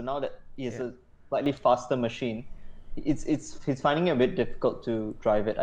now that he has yeah. a slightly faster machine, it's it's he's finding it a bit difficult to drive it. I